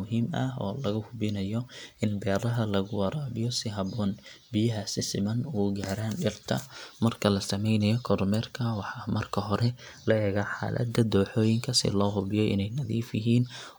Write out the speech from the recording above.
muhiim ah oo lagu hubinayo in beeraha lagu waraabiyo si habboon, biyahana si siman ugu gaaraan dhirta. Marka la sameynayo kormeerka, waxaa marka hore la eegaa xaaladda dooxooyinka si loo hubiyo inay nadiif yihiin